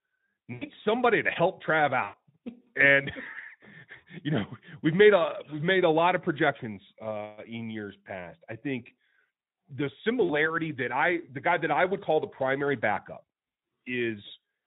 need somebody to help Trav out. And you know, we've made a we've made a lot of projections uh, in years past. I think the similarity that I the guy that I would call the primary backup is